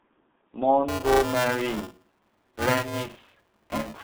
Montgomery Glennis and